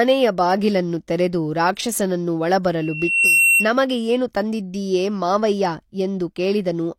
ಮನೆಯ ಬಾಗಿಲನ್ನು ತೆರೆದು ರಾಕ್ಷಸನನ್ನು ಒಳಬರಲು ಬಿಟ್ಟು ನಮಗೆ ಏನು ತಂದಿದ್ದೀಯೆ ಮಾವಯ್ಯಾ ಎಂದು ಕೇಳಿದನು